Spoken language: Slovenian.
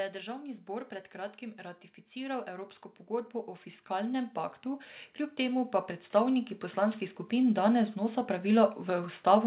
je državni zbor pred kratkim ratificiral evropsko pogodbo o fiskalnem paktu, kljub temu pa predstavniki poslanskih skupin danes vnosa pravila v ustavo